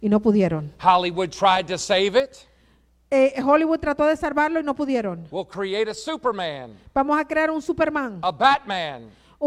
y no pudieron. Hollywood eh, Hollywood trató de salvarlo y no pudieron. Vamos a crear un Superman.